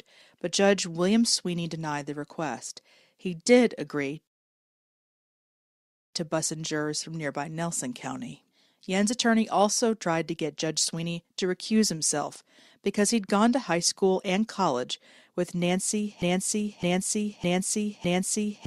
but Judge William Sweeney denied the request. He did agree to bussing jurors from nearby Nelson County. Jens' attorney also tried to get Judge Sweeney to recuse himself because he'd gone to high school and college with Nancy